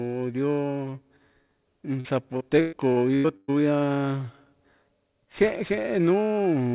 onri'ó un zapoteco ihó tu nguian, ñegén nu'ú